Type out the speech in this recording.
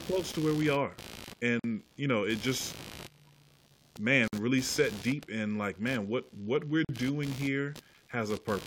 close to where we are. And, you know, it just man really set deep in like man what what we're doing here has a